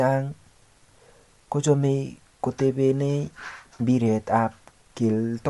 chang kochomei kotebenei mpiret ab kelto.